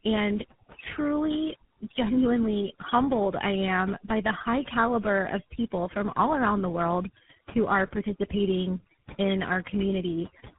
and truly genuinely humbled I am by the high caliber of people from all around the world who are participating in our community.